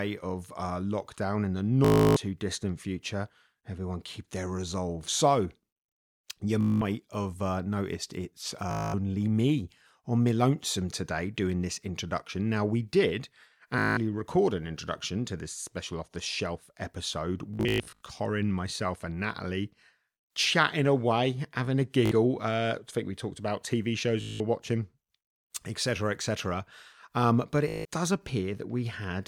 of uh, lockdown in the not too distant future. Everyone keep their resolve. So you might have uh, noticed it's uh, only me on me lonesome today doing this introduction. Now we did actually record an introduction to this special off the shelf episode with Corrin, myself, and Natalie chatting away, having a giggle. Uh, I think we talked about TV shows were watching, etc., etc. Um, but it does appear that we had